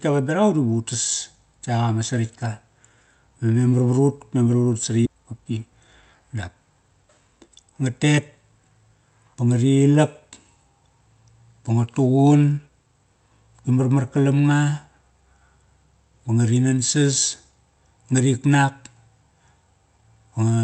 ka va berak aut ivu tas, yak ama saratk ka. Va memar varut, memar vrut saritk qopki, Dap nga tet ba ngari ilak, ba nga tuqun, ba marmar kalam nga Ba ngari nansas. Ngarik nak ba